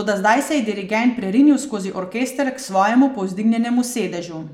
Toda zdaj se je dirigent prerinil skozi orkester k svojemu povzdignjenemu sedežu.